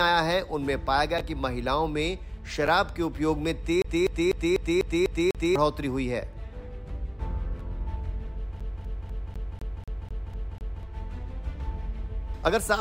आया है उनमें पाया गया कि महिलाओं में शराब के उपयोग में तेजी बढ़ोतरी हुई है अगर साफ